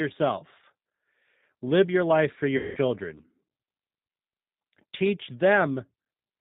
yourself Live your life for your children. Teach them